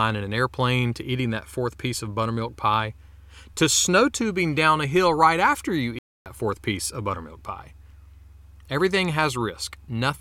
in an airplane to eating that fourth piece of buttermilk pie to snow tubing down a hill right after you eat that fourth piece of buttermilk pie. Everything has risk, nothing